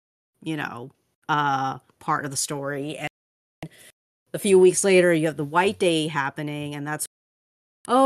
you know, uh, part of the story. And a few weeks later, you have the White Day happening. And that's oh